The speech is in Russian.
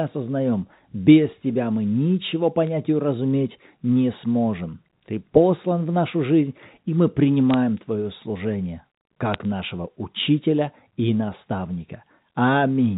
осознаем – без тебя мы ничего понять и уразуметь не сможем. Ты послан в нашу жизнь, и мы принимаем твое служение, как нашего учителя и наставника. Аминь.